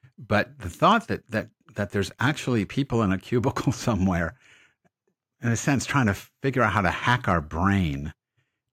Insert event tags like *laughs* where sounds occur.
But the thought that, that, that there's actually people in a *laughs* cubicle somewhere, in a sense, trying to figure out how to hack our brain